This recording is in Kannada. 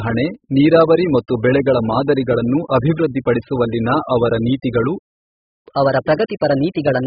ಸಂಗ್ರಹಣೆ, ನೀರಾವರಿ ಮತ್ತು ಬೆಳೆಗಳ ಮಾದರಿಗಳನ್ನು ಅಭಿವೃದ್ಧಿಪಡಿಸುವಲ್ಲಿನ ಅವರ ನೀತಿಗಳು ಅವರ ಪ್ರಗತಿಪರ ನೀತಿಗಳನ್ನು